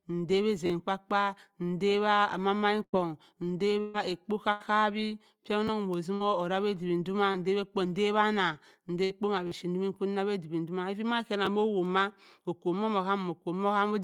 ma bipuyir ezimi raya eduwi domamm ifin ika-nnag mo okwu omo hamm okwu oham